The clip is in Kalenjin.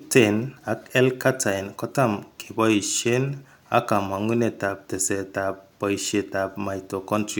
Q10 ak L cartine kotam keboisien ak kamang'unet ab teseet ab boisiet ab mitochondrial